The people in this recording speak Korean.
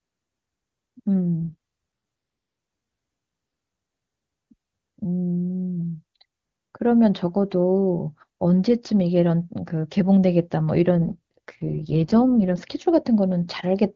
음, 음. 그러면 적어도 언제쯤 이게 이런, 그, 개봉되겠다, 뭐, 이런, 그, 예정, 이런 스케줄 같은 거는 잘